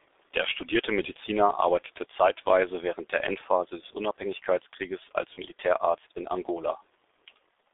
Der studierte Mediziner arbeitete zeitweise während der Endphase des Unabhängigkeitskriegs als Militärarzt in Angola.